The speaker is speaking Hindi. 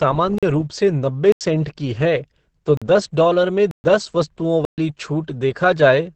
सामान्य रूप से नब्बे सेंट की है, तो दस डॉलर में दस वस्तुओं वाली छूट देखा जाए